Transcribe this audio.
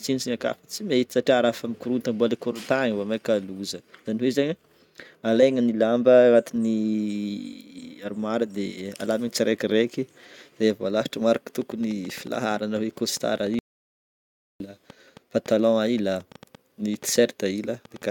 atsentsitsentsigny aka fo tsy mety satria raha efa mikorontana mbola ikorontagniny vao maika loza. Zany hoe zegny, alaigna ny lamba agnatin'ny armoire de alana tsiraikiraiky, zay vao alahatra maraka tokony filaharana hoe costard aila, aila, pantalon aila, ny tiserta aila de